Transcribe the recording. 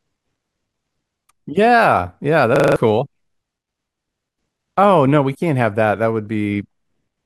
Yeah, yeah, those cool. Oh no, we can't have that. That would be